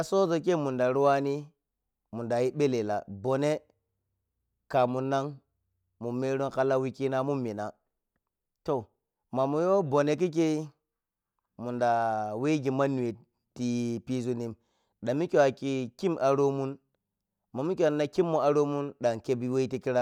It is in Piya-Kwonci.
yasoso kei munda ruwani mundayi belela mbone kamun nan mun meru ka la wukinamun mina toh, ma munyo mbone kikkei munɗa whengi maniwe tipizunni ɗan mike waki kimmmu aroumun dan khebi whenti kiramun